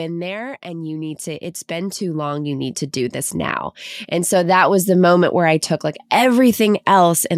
in there and you need to, it's been too long. You need to do this now. And so that was the moment where I took like everything else and